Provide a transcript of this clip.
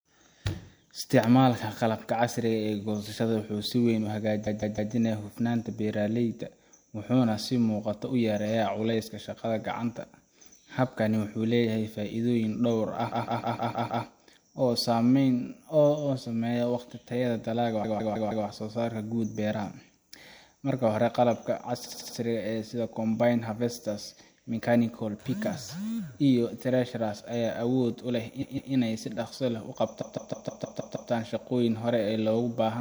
Isticmaalka qalabka casriga ah ee goosashada wuxuu si weyn u hagaajiyaa hufnaanta beeraleyda wuxuuna si muuqata u yareeyaa culayska shaqada gacanta. Habkani wuxuu leeyahay faa’iidooyin dhowr ah oo saameeya waqti, tayada dalagga, iyo wax-soo-saarka guud ee beerta. Marka hore, qalabka casriga ah sida combine harvesters, mechanical pickers, iyo threshers ayaa awood u leh inay si dhakhso ah u qabtaan shaqooyinkii hore loogu baahnaa